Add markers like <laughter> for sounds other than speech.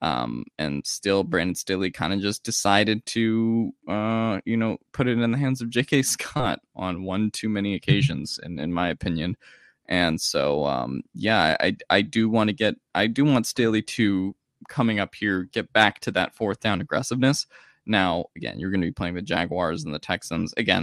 Um, and still, Brandon Staley kind of just decided to, uh, you know, put it in the hands of J.K. <laughs> Scott on one too many <laughs> occasions, in, in my opinion. And so, um, yeah, I I do want to get I do want Staley to coming up here, get back to that fourth down aggressiveness. Now, again, you're going to be playing the Jaguars and the Texans. Again,